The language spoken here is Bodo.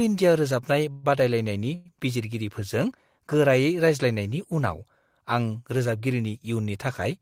इन्डिया रोजाबनाय बादायलायनायनि बिजिरगिरिफोरजों गोरायै रायज्लायनायनि उनाव आं रोजाबगिरिनि इयुननि थाखाय